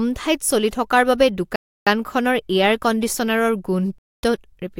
ঠাইত চলি থকাৰ বাবে দোকানখনৰ এয়াৰ কণ্ডিচনাৰৰ গোন্ধটো অতি